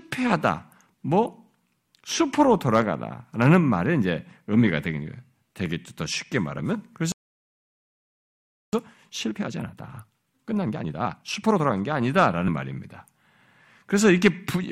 실패하다, 뭐 수포로 돌아가다라는 말에 이제 의미가 되는 거예요. 그, 되겠더 쉽게 말하면 그래서 실패하지 않았다. 끝난 게 아니다. 수포로 돌아간 게 아니다라는 말입니다. 그래서 이렇게 부,